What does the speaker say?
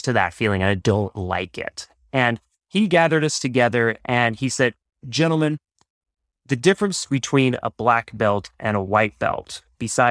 to that feeling. I don't like it. And he gathered us together and he said, Gentlemen, the difference between a black belt and a white belt, besides